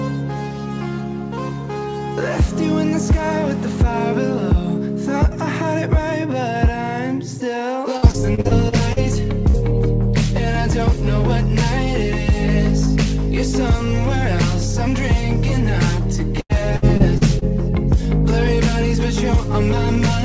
Left you in the sky with the fire below. Thought I had it right, but I'm still lost in the on my mind